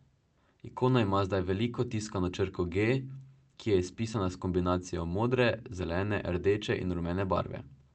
Ikona ima zdaj veliko tiskano črko G, ki je izpisana s kombinacijo modre, zelene, rdeče in rumene barve.